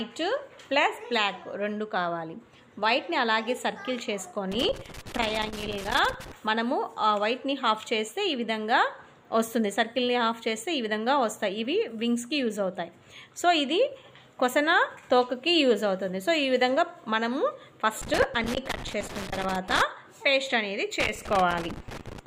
white plus black రెండు కావాలి వైట్ని అలాగే సర్కిల్ చేసుకొని ట్రయాంగిల్గా మనము ఆ వైట్ని హాఫ్ చేస్తే ఈ విధంగా వస్తుంది సర్కిల్ని ఆఫ్ చేస్తే ఈ విధంగా వస్తాయి ఇవి వింగ్స్కి యూజ్ అవుతాయి సో ఇది కొసన తోకకి యూజ్ అవుతుంది సో ఈ విధంగా మనము ఫస్ట్ అన్నీ కట్ చేసుకున్న తర్వాత పేస్ట్ అనేది చేసుకోవాలి